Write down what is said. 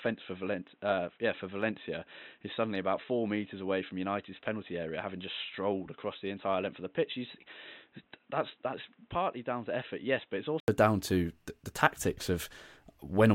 defence for uh, yeah for Valencia, He's suddenly about four metres away from United's penalty area, having just strolled across the entire length of the pitch. that's that's partly down to effort, yes, but it's also down to the, the tactics of when are